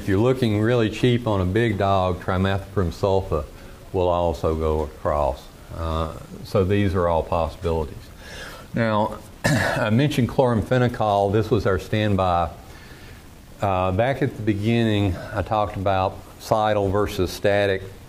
if you're looking really cheap on a big dog, trimethoprim sulfa will also go across. Uh, so these are all possibilities. Now, I mentioned chloramphenicol. This was our standby. Uh, back at the beginning, I talked about cidal versus static